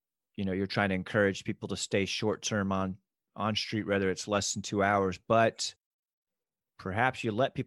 you know, you're trying to encourage people to stay short term on on street, whether it's less than two hours, but perhaps you let people